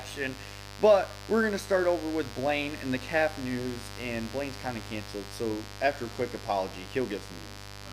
action. But we're going to start over with Blaine and the caf news, and Blaine's kind of canceled. So after a quick apology, he'll give some news.